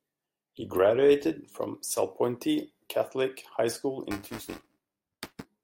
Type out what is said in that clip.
He graduated from Salpointe Catholic High School in Tucson.